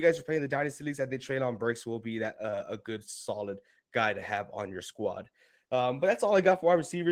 guys are playing the dynasty leagues, I think Treylon Burks will be that uh, a good solid guy to have on your squad. Um, but that's all I got for wide receivers.